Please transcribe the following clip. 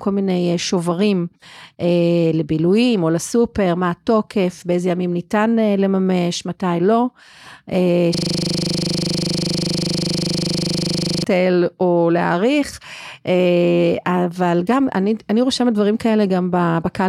כל מיני אה, שוברים אה, לבילויים או לסופר, מה התוקף, באיזה ימים ניתן לממש, מתי לא. אה, לבטל או להאריך, אה, אבל גם, אני, אני רושמת דברים כאלה גם